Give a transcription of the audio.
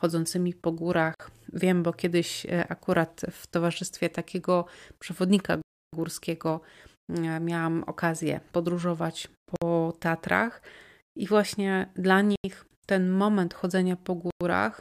chodzącymi po górach. Wiem, bo kiedyś e, akurat w towarzystwie takiego przewodnika górskiego e, miałam okazję podróżować po Tatrach i właśnie dla nich ten moment chodzenia po górach